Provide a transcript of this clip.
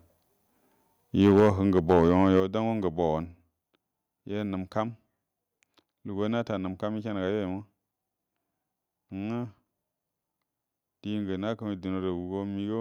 yuomu ha, buoyo yuomə ngə mbouan yuo nəmkəam lugua nata nəmkam yə cəanaga yuoyuma, ngwə diengə nakəmay dunaragu go